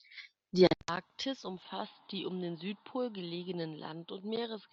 Die Antarktis umfasst die um den Südpol gelegenen Land- und